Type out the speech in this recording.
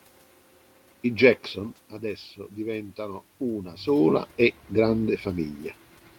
I Jackson, adesso, diventano una sola e grande famiglia.